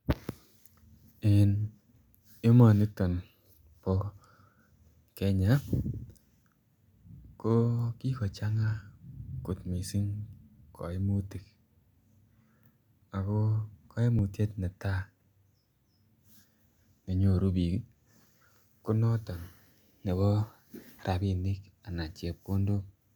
En emoni bo Kenya ko kikochanga kot mising kaimutik ako kaimutyet netai ne nyoru bik ko noton nebo rabinik anan chepkondok